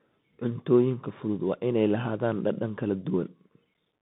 Cuntooyinka fudud waa inay lahaadaan dhadhan kala duwan.